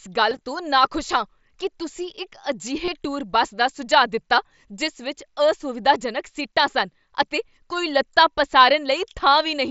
ਗੱਲ ਤੋਂ ਨਾਖੁਸ਼ ਹਾਂ ਕੀ ਤੁਸੀਂ ਇੱਕ ਅਜਿਹੇ ਟੂਰ ਬੱਸ ਦਾ ਸੁਝਾਅ ਦਿੱਤਾ ਜਿਸ ਵਿੱਚ ਅਸੁਵਿਧਾਜਨਕ ਸੀਟਾਂ ਸਨ ਅਤੇ ਕੋਈ ਲੱਤਾਂ ਪਸਾਰਨ ਲਈ ਥਾਂ ਵੀ ਨਹੀਂ